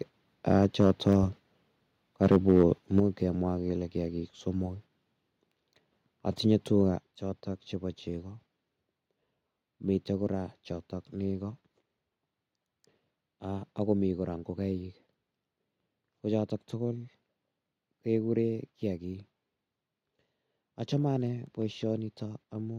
chotok karipu, imuch kemwa kele kiakiik somok. Atinye tuga chotok chepo cheko. Mitei kora chitok nego ako mi kora ngokaik. Ko chotok tugul kekure kiakiik. Achame ane poishonitok amun